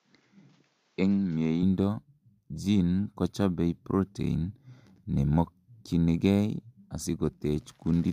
en mieindo, gene kochobei protein neimokyinigei asikotech kundit